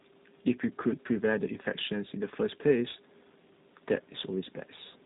if we could prevent the infections in the first place that is always best